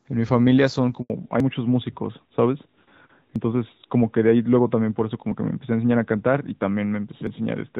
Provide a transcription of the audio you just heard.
en mi familia son como, hay muchos músicos, ¿sabes? Entonces, como que de ahí luego también por eso como que me empecé a enseñar a cantar y también me empecé enseñar este,